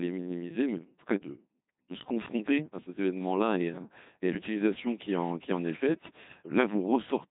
les minimiser, mais en tout cas de de se confronter à ces événements-là et à, l'utilisation qui en, qui en est faite. Là, vous ressortez